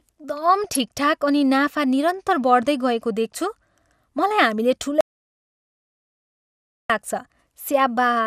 एकदम ठिकठाक अनि नाफा निरन्तर बढ्दै गएको देख्छु, मलाई हामीले ठुलै लाग्छ। स्याबास!